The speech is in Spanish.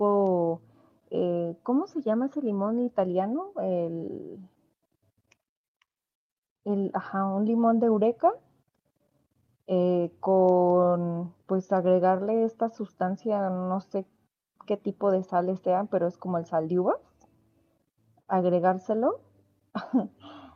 tipo, eh, ¿cómo se llama ese limón italiano? El, el, ajá, un limón de Eureka, eh, con, pues agregarle esta sustancia, no sé qué tipo de sales sean, pero es como el sal de uvas, agregárselo